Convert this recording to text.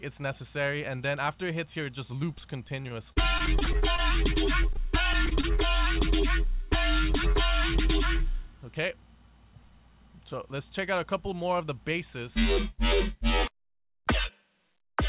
it's necessary. And then after it hits here, it just loops continuously. Okay. So let's check out a couple more of the basses.